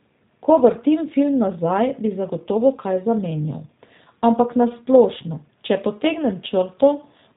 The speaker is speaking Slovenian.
Ko vrtim film nazaj, bi zagotovo kaj zamenjal, ampak na splošno, če potegnem črto,